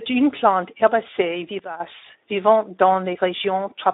une plante herbacée vivace vivant dans les régions